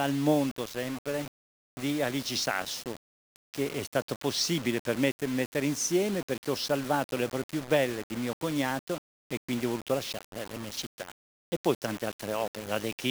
al mondo sempre di Alici Sasso che è stato possibile per mettere insieme perché ho salvato le opere più belle di mio cognato e quindi ho voluto lasciarle alle mie città. E poi tante altre opere, da De